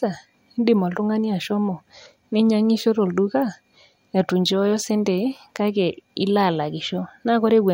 indim oltungani ashomo ninyangisho tolduka itunchoooyo sentii kake iloalakisho, na ore